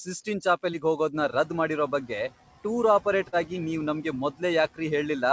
cysteine ಚಾಪೆಲ್ಲಿಗ್ ಹೋಗೋದ್ನ ರದ್ದ್ ಮಾಡಿರೋ ಬಗ್ಗೆ ಟೂರ್ ಆಪರೇಟರ್ ಆಗಿ ನೀವ್ ನಮ್ಗೆ ಮೊದ್ಲೇ ಯಾಕ್ರಿ ಹೇಳ್ಲಿಲ್ಲ,